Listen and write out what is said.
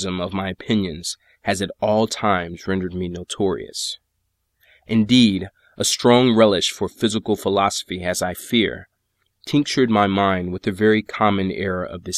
of my opinions has at all times rendered me notorious. Indeed, a strong relish for physical philosophy has, I fear, tinctured my mind with the very common error of this